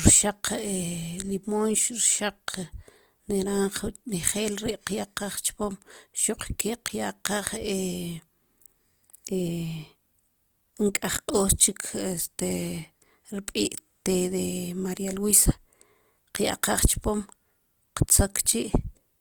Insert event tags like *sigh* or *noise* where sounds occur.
rxaq limunx rxaq naranj nejel ri' qyaqaj chpom xuq ke qyaqaj *hesitation* wu nk'ej q'oos chik este rb'i te de maria luisa qyaqaj chpom qtzok chi'